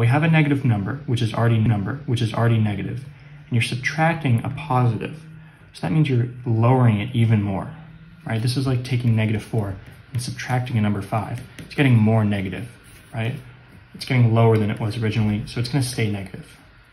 we have a negative number, which is already negative, and you're subtracting a positive. So that means you're lowering it even more, right? This is like taking negative four and subtracting a number five. It's getting more negative, right? it's getting lower than it was originally, so it's going to stay negative.